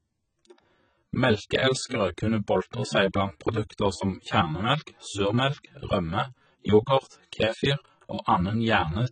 Melkeelskere kunne boltre seg blant produkter som kjernemelk, surmelk, rømme, yoghurt, kefir og annen gjærnet